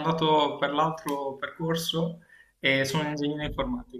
andato per l'altro percorso e sono un ingegnere informatico.